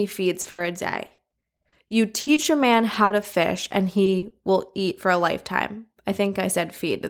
feeds for a day. You teach a man how to fish and he will eat for a lifetime. I think I said feed